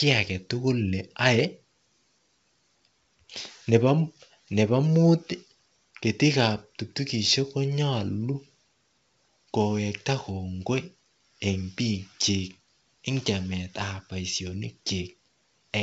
kii agetugul neoei nebo muut ketikab ptuktukishek konyolu kowekta kongoit eng' biik chik ing' chametab boishonik chok